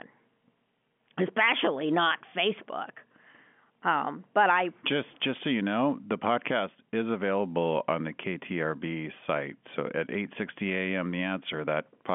especially not Facebook. Um, but I just just so you know, the podcast is available on the KTRB site. So at 8:60 a.m. the answer that